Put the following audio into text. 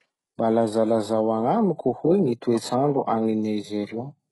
Mba lazalazao agnamiko hoe gny toetsandro agny Nizeria?